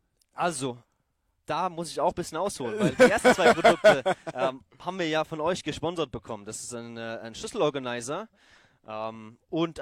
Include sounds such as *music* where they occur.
Also, da muss ich auch ein bisschen ausholen, weil die ersten zwei Produkte *laughs* ähm, haben wir ja von euch gesponsert bekommen. Das ist ein, äh, ein Schlüsselorganizer ähm, und